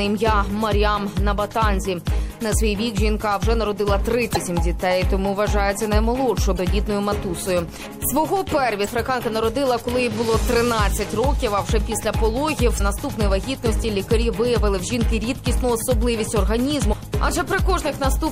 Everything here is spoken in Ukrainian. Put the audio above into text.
ім'я Маріам Набатанзі. На свій вік жінка вже народила 38 дітей, тому вважається наймолодшою багатодітною матусою. Свого первістка африканка народила, коли їй було 13 років. А вже після пологів наступної вагітності лікарі виявили в жінки рідкісну особливість організму. Адже при кожних наступних